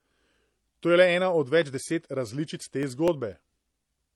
To je le ena od več deset različic te zgodbe.